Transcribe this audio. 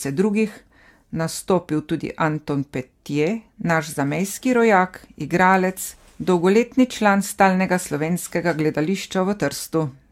drugih, nastopil tudi Anton Petje, naš zamejski rojak, igralec, dolgoletni član Stalnega slovenskega gledališča v Trstu.